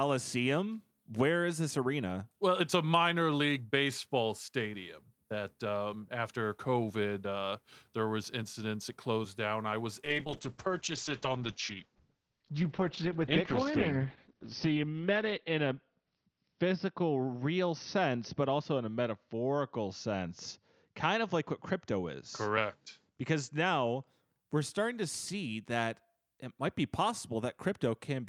coliseum where is this arena? Well, it's a minor league baseball stadium that um, after COVID, uh, there was incidents. It closed down. I was able to purchase it on the cheap. you purchase it with Bitcoin? Or? So you met it in a physical, real sense, but also in a metaphorical sense, kind of like what crypto is. Correct. Because now we're starting to see that it might be possible that crypto can